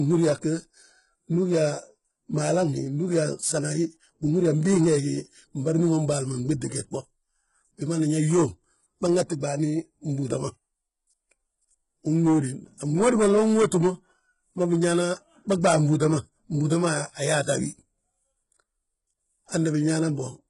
binhúri yaa go, ndu ugí yaa malan hi, ndu ugi yaa sana hi, binhúri yaa mbii hee hi mbarindiŋon ɓaali ma mbinti geg bo. Bimanan nyaa yó, bânŋati ɓaani mbúuta ma, unŋóode, anŋóodi bolla unŋóoti mo. Ma biyaana bâɓaa, mbúuta ma, mbúuta ma yaa ayaata a wi. Hande binyaana mboŋ,